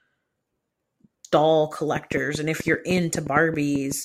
doll collectors. And if you're into Barbies,